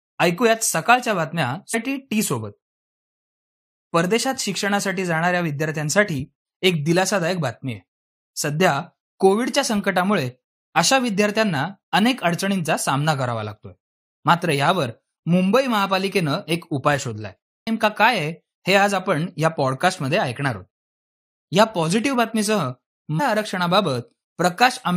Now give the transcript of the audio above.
ऐकूयात सकाळच्या बातम्या सोसायटी टी सोबत परदेशात शिक्षणासाठी जाणाऱ्या विद्यार्थ्यांसाठी एक दिलासादायक बातमी आहे सध्या कोविडच्या संकटामुळे अशा विद्यार्थ्यांना अनेक अडचणींचा सामना करावा लागतोय मात्र यावर मुंबई महापालिकेनं एक उपाय शोधलाय नेमका काय आहे हे आज आपण या पॉडकास्टमध्ये ऐकणार आहोत या पॉझिटिव्ह बातमीसह आरक्षणाबाबत प्रकाश